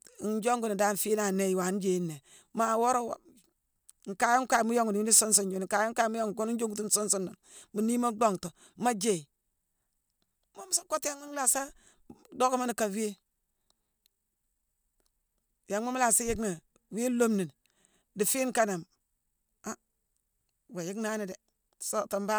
Njonguni dan fii nangh nnéé iwaane jééye nnéé. Maa wora- wora- nkayo- nkaye mu yongini yuuni isuun sune juune, nkayo- nkaye mu yonguni kune njongutu nune nsuun sune, mu nniima dongtu, maa jééye. Moo mu sa kottu yanghma nlhaasa dockmoni nka wii. Yanghma mu laasi yick nini, wii loome nini, dii fiine kaaname an goo yick nani déé. Soota mbangh,